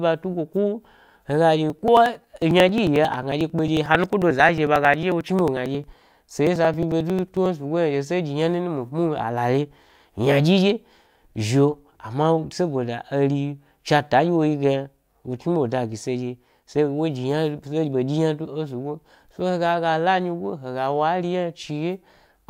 ɓa tugo’o ko, hega ɗye ko-yna ɗyi yo, agna dye ha nukodo za zhi ɗye ɓaga ɗyi, wo chni ɓe wogna dye se ɗye sa fi ɓe dutun esugo yna dye se ɗyi yna nini mwo, mulmi, alahari ynaɗyi ɗye zho-amma wo, saboda eri nɗye wa yi ge yna, wo chniɓe wo da gise dye, se woɗyi yna se ɓe ɗyi yna du esugo, sa he ga la ny go-hega wo ari hna chi ye